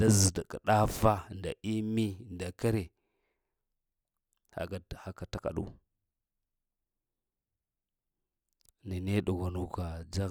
da zaɗ ka t ɗafa nda ime nda kəre, haka haka t kəɗu. Neɗe ɗughwa nuka dzaha